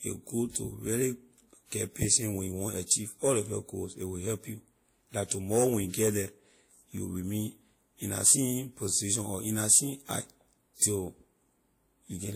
a good to really get patient when you want achieve all of your goal a will help you la tomorrow when you get the you will remain in la same position or in la same act till you can